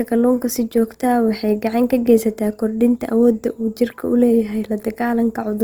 kalluunka si joogto ah waxay gacan ka geysataa kordhinta awoodda uu jidhku u leeyahay la-dagaallanka